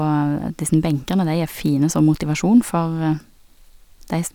disse benkene de er fine som motivasjon for de som